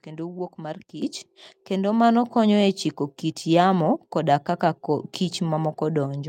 kendo wuok mar kich, kendo mano konyo e chiko kit yamo koda kaka koch mamoko donjo.